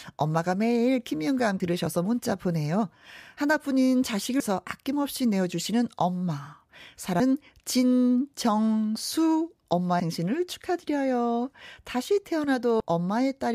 엄마가 매일 김희영과 함께 들으셔서 문자 보내요. 하나뿐인 자식을 위해서 아낌없이 내어주시는 엄마. 사랑하는 진정수 엄마의 생신을 축하드려요. 다시 태어나도 엄마의 딸이